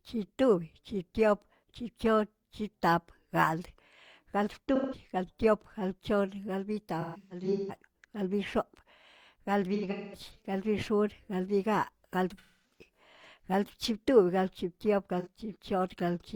chi tu, chi diop, chi chon, chi tap, gald, gald tub, gald tiup, gald chion, galdbi tap, galdbi gayꞌ galdbi x̱op, galdbi gall, galdbi ̱xonꞌ, galdbi gaꞌa, galdbi gald chitiub, gald chidiop, gald chichon, gald